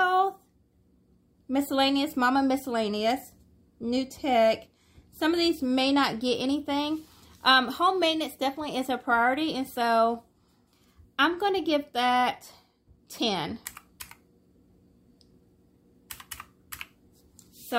health, miscellaneous, mama miscellaneous, new tech. Some of these may not get anything. Um, home maintenance definitely is a priority. And so I'm going to give that 10. So